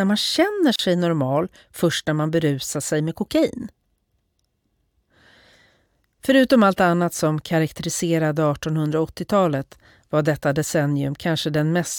man känner sig normal först när man berusar sig med kokain? Förutom allt annat som karaktäriserade 1880-talet var detta decennium kanske den mest